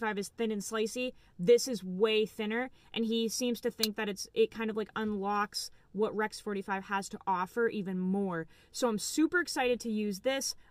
is thin and slicey. This is way thinner, and he seems to think that it's it kind of like unlocks what Rex 45 has to offer even more. So I'm super excited to use this